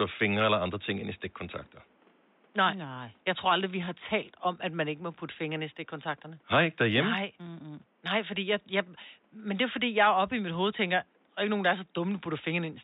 fingre eller andre ting ind i stikkontakter? Nej. Nej. Jeg tror aldrig, vi har talt om, at man ikke må putte fingrene i stikkontakterne. Har ikke derhjemme? Nej. Mm-hmm. Nej, fordi jeg, jeg... Men det er fordi, jeg er oppe i mit hoved tænker, og ikke nogen, der er så dumme, at putte fingrene ind i